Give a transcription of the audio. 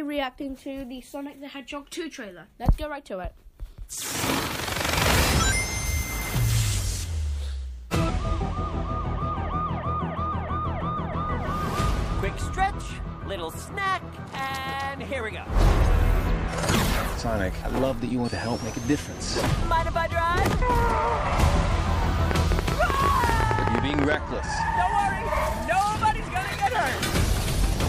reacting to the Sonic the Hedgehog 2 trailer. Let's go right to it. Quick stretch, little snack, and here we go. Sonic, I love that you want to help make a difference. Mind if I drive? Are you being reckless? No